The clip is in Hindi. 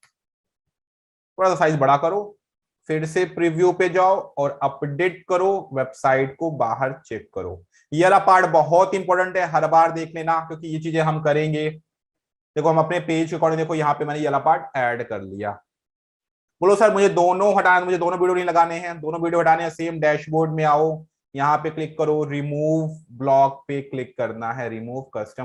थोड़ा सा साइज बड़ा करो फिर से प्रीव्यू पे जाओ और अपडेट करो वेबसाइट को बाहर चेक करो ये वाला पार्ट बहुत इंपॉर्टेंट है हर बार देख लेना क्योंकि ये चीजें हम करेंगे देखो हम अपने पेज के अकॉर्डिंग देखो यहाँ पे मैंने यला पार्ट ऐड कर लिया बोलो सर मुझे दोनों हटाना मुझे दोनों वीडियो नहीं लगाने हैं दोनों वीडियो हटाने हैं सेम डैशबोर्ड में आओ यहाँ पे क्लिक करो रिमूव ब्लॉक पे क्लिक करना है रिमूव कस्टम